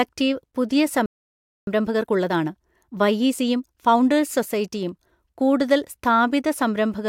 collective പുതിയ സംരംഭകർക്കുള്ളതാണ്, വൈഇസിയും ഫൌണ്ടേഴ്സ് സൊസൈറ്റിയും കൂടുതൽ സ്ഥാപിത